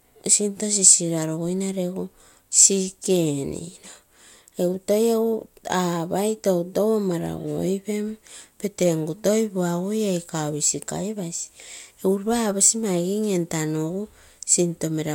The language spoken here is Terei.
Sinto sisiraruguina regu sick enino egutoi apai petengui toi puagui eiko aa mara isikai pasi, egu